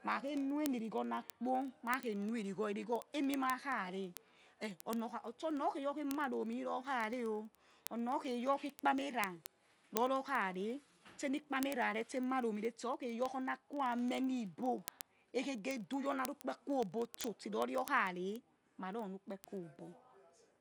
ma̠ kha khei noi irigho irigho. Emi ma kh̠a rer he̠ tse onor khei yor khi, emare omi oror khareo onor khei your khi ikpamera roro kha reh tse ni kpanera tse̱ oṟ tehei jor emare o̱ mi̱ re̱ tso khhei yoṟ oni akuwa ame ni ibo ekege du yor na ri̱, ukpeko obo tso tso ruyor kha reẖ ma̱ re̱ o̱ nu̱ kpeiko obo